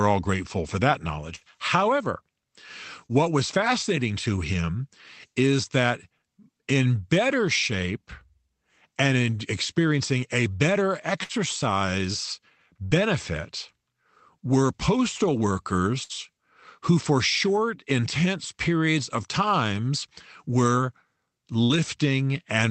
all grateful for that knowledge. However, what was fascinating to him is that in better shape and in experiencing a better exercise benefit were postal workers who, for short, intense periods of times, were lifting and